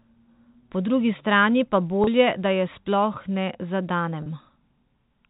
Po drugi strani pa bolje da je sploh ne zadanem.